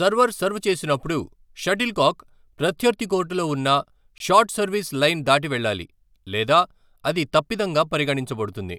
server serve చేసినప్పుడు, shuttlecock ప్రత్యర్థి కోర్టులో వున్న షార్ట్ సర్వీస్ లైన్ దాటి వెళ్ళాలి లేదా అది తప్పిదంగా పరిగణించబడుతుంది